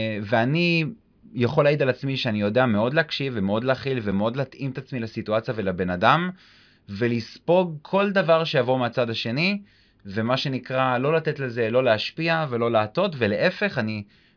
ואני יכול להעיד על עצמי שאני יודע מאוד להקשיב ומאוד להכיל ומאוד להתאים את עצמי לסיטואציה ולבן אדם. ולספוג כל דבר שיבוא מהצד השני, ומה שנקרא, לא לתת לזה, לא להשפיע ולא להטות, ולהפך, אני